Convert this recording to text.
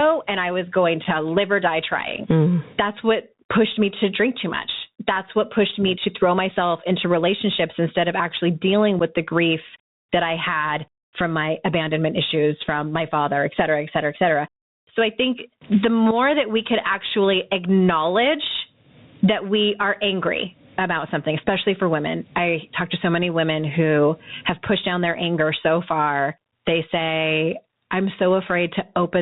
And I was going to live or die trying. Mm. That's what pushed me to drink too much. That's what pushed me to throw myself into relationships instead of actually dealing with the grief that I had from my abandonment issues, from my father, et cetera, et cetera, et cetera. So I think the more that we could actually acknowledge that we are angry about something, especially for women. I talk to so many women who have pushed down their anger so far. They say, I'm so afraid to open